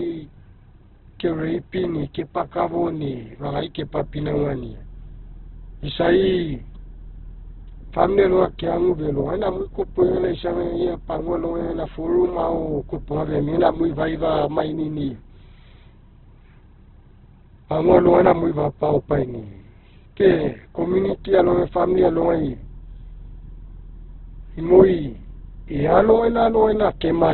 ke rape'ini'i kepa kafo'oni'i fagai kepa pinaugaini'i, isai famili aloi ai akeagu felo. Gaina amui kopei aga ia pagua alogai foruma ao kopoga femia gaina amui faifa'a maini'i pagua alogai gaina amui fapaopaini'i. Ke community alogai famili alogai inioi ealegai alogaina akemalele.